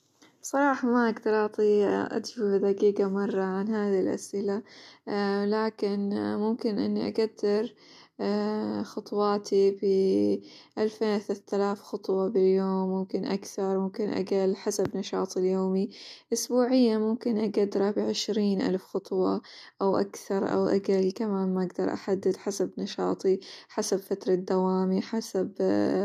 صراحة ما أقدر أعطي أجوبة دقيقة مرة عن هذي الأسئلة، لكن ممكن إني أقدر خطواتي بألفين لثلاثة آلاف خطوة باليوم، ممكن أكثر، ممكن اقل حسب نشاطي اليومي، أسبوعيًا ممكن أقدره بعشرين ألف خطوة، أو أكثر، أو أقل، كمان ما أقدر أحدد حسب نشاطي، حسب فترة دوامي، حسب